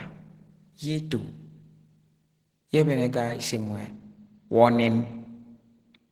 yi ito yẹ ebene ga ise nwẹ wa ọnẹn,